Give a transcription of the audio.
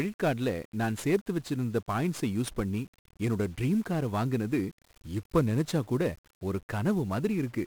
Credit கார்டுல நான் சேர்த்து வைச்சிருந்த பாயின்ட்சை யூஸ் பண்ணி என்னோட ட்ரீம் கார வாங்குனது இப்ப நினைச்சாக் கூட ஒரு கனவு மாதிரி இருக்கு.